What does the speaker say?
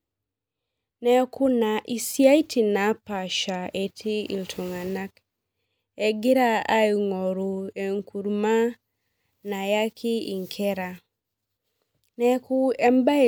neakubsiatin naapasha etii ltunganak egira aingoru enkurma nayaki nkera neaku embae